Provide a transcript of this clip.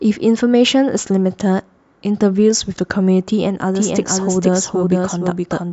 if information is limited interviews with the community and other will be conducted